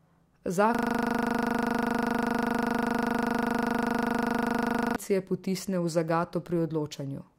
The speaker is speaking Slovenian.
Zakon koalicije potisne v zagato pri odločanju.